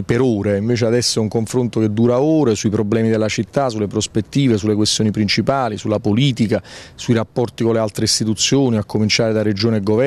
per ore, invece adesso è un confronto che dura ore sui problemi della città, sulle prospettive, sulle questioni principali, sulla politica, sui rapporti con le altre istituzioni, a cominciare da regione e